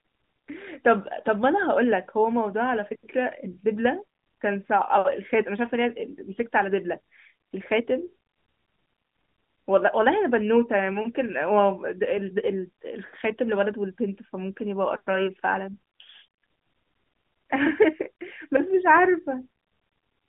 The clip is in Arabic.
طب طب ما انا هقول لك هو موضوع على فكرة الدبلة كان صعب او الخاتم مش عارفة ليه مسكت على دبلة الخاتم والله والله انا بنوتة يعني ممكن هو د- ال... ال... الخاتم لولد والبنت فممكن يبقى قريب فعلا بس مش عارفة